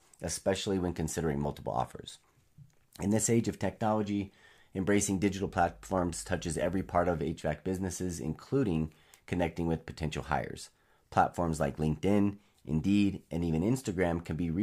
especially when considering multiple offers. In this age of technology, embracing digital platforms touches every part of HVAC businesses, including connecting with potential hires. Platforms like LinkedIn, Indeed, and even Instagram can be